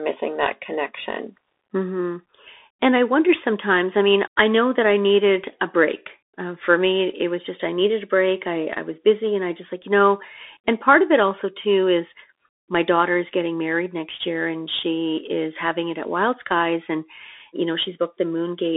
missing that connection. Mm-hmm. And I wonder sometimes, I mean, I know that I needed a break um, for me, it was just I needed a break. I, I was busy and I just like, you know, and part of it also too is my daughter is getting married next year and she is having it at Wild Skies and you know, she's booked the Moon